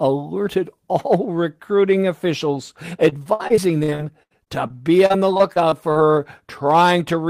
alerted all recruiting officials, advising them to be on the lookout for her trying to